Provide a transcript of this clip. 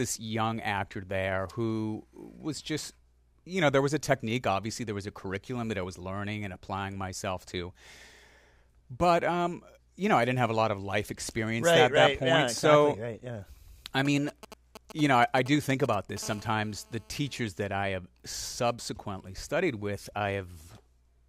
this young actor there who was just, you know, there was a technique. Obviously, there was a curriculum that I was learning and applying myself to. But um, you know, I didn't have a lot of life experience right, at right, that point. Yeah, exactly, so right, yeah. I mean, you know, I, I, do think about this sometimes. The teachers that I have subsequently studied with, I have